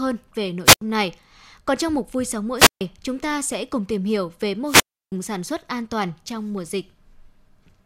hơn về nội dung này. Còn trong mục vui sống mỗi ngày, chúng ta sẽ cùng tìm hiểu về mô vùng sản xuất an toàn trong mùa dịch.